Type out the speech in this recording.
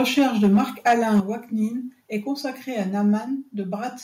recherches de Marc-Alain Ouaknin est consacrée à Nahman de